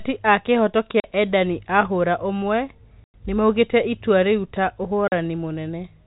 Ateteri a kĩhoto kĩa endani a hũra ũmwe nĩmaugĩte itua rĩu ta ũhorani mũnene.